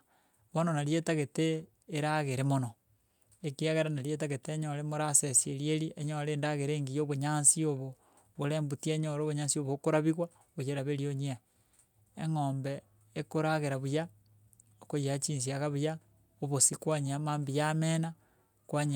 bono nari etagete, eragere mono, ekiagera nari etagete enyore morases eri eri, enyore endagera engiya obonyansi obo bore embuti enyore obonyansi obo bokorabiwa, oyeraberi onyie. Eng'ombe ekoragera buya okoyea chinsiaga buya, obosi kwanyea mambia yamena, kwanyea